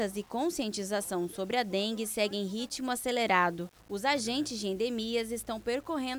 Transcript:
e conscientização sobre a dengue segue em ritmo acelerado. Os agentes de endemias estão percorrendo